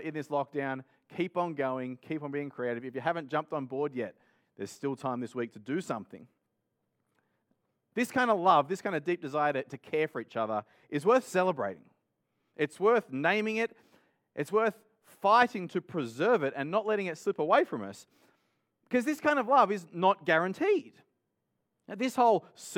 in this lockdown. Keep on going, keep on being creative. If you haven't jumped on board yet, there's still time this week to do something. This kind of love, this kind of deep desire to, to care for each other is worth celebrating. It's worth naming it. It's worth fighting to preserve it and not letting it slip away from us because this kind of love is not guaranteed. Now, this whole